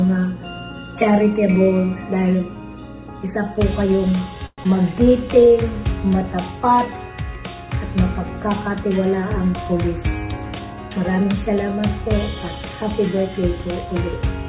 mga charitable dahil isa po kayong magdating, matapat, at mapagkakatiwalaang pulis. Maraming salamat po at happy birthday po ulit.